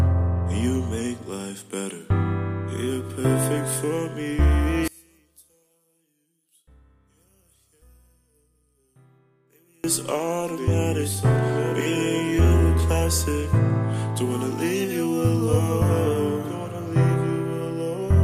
You make life better. You're perfect for me. Sometimes, yeah, yeah. Maybe it's automatic. Me and you are classic. Don't wanna leave you alone. Don't wanna leave you alone.